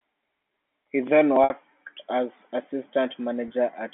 He then worked as assistant manager at